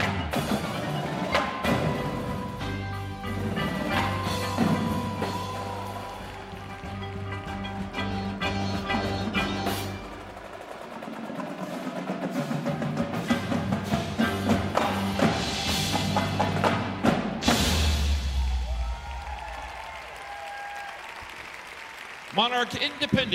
Monarch Independent